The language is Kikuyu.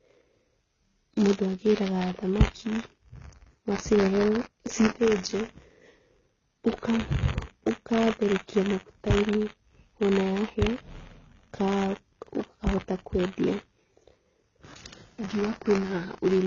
Mũndũ agĩraga thamaki, wacirehe ciĩ thĩnje ũgatherũkia maguta-inĩ. Wona yahĩa ũkahota kwendia. Ingiuga kwĩna ũrĩmi